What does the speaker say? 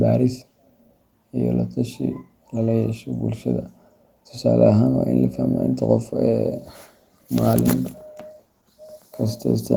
cilmi-baaris, iyo la-tashi lala yeesho bulshada. Tusaale ahaan, waa in la fahmaa inta qof ee maalin walba